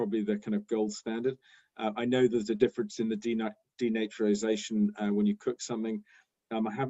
probably the kind of gold standard. Uh, I know there's a difference in the denat denaturization uh, when you cook something. Um, I haven't